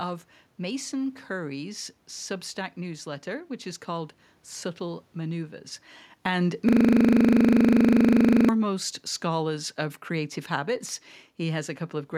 of Mason Currey's Substack newsletter, which is called Subtle Maneuvers. And foremost scholars of creative habits. He has a couple of